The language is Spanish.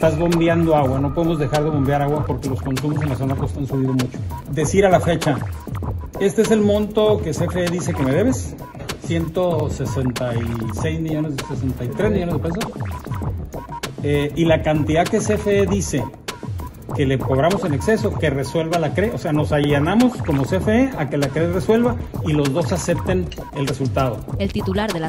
estás bombeando agua, no podemos dejar de bombear agua porque los consumos en la zona costa han subido mucho. Decir a la fecha, este es el monto que CFE dice que me debes, 166 millones, 63 millones de pesos, eh, y la cantidad que CFE dice que le cobramos en exceso, que resuelva la CRE. O sea, nos allanamos como CFE a que la CRE resuelva y los dos acepten el resultado. El titular de la